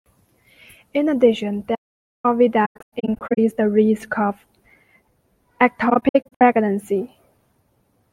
In addition, oviducts increase the risk of ectopic pregnancy.